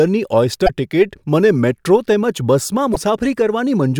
oyster ticket મને metro તેમજ બસમાં મુસાફરી કરવાની